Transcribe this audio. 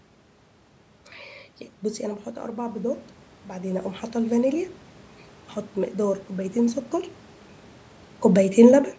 بصي انا بحط اربع بيضات بعدين اقوم حاطه الفانيليا احط مقدار كوبايتين سكر كوبايتين لبن